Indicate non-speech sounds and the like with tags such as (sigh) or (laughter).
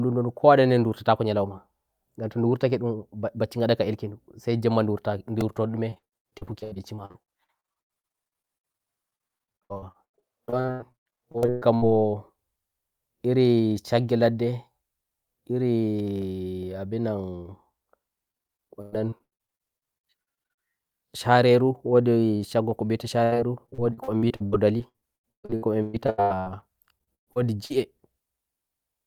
wondu kk a renai ndu ndu wurtatako nyaloimangan to ndu wurtake baccj nga ndai ngah erkindhusai jemma ndu wurto ndume ntefuki abinci marutoh ndin wadhi kambo iri shagge ladde iri (hesitation) iri shagge ndhe ndun wi'ata shareru wondhi shagge nde ndun wi'ata shareru wondhi ko ndun wi'ata mbodaki wodhi ko ndun wi'ata wo ndhi ji'e